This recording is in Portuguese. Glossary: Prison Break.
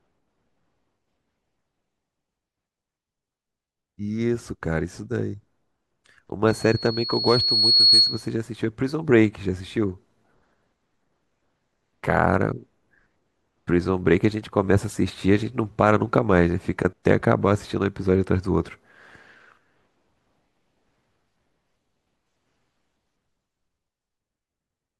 Isso, cara, isso daí. Uma série também que eu gosto muito, não sei se você já assistiu, é Prison Break. Já assistiu? Cara, Prison Break a gente começa a assistir, a gente não para nunca mais, né? Fica até acabar assistindo um episódio atrás do outro.